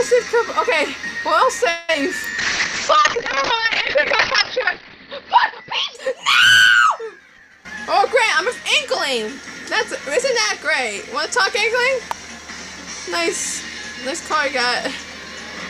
save Cooper. Okay, we're all safe. Fuck, never mind. Ankley got captured. Fuck, peace! No! Oh, Grant, I'm an Inkling! That's isn't that great? Wanna talk angling? Nice nice car you got.